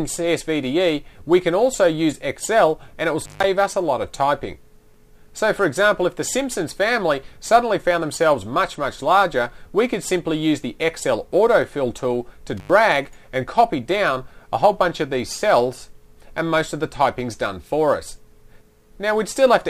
CSVDE we can also use Excel and it will save us a lot of typing. So for example, if the Simpsons family suddenly found themselves much, much larger, we could simply use the Excel autofill tool to drag and copy down a whole bunch of these cells and most of the typing's done for us. Now we'd still have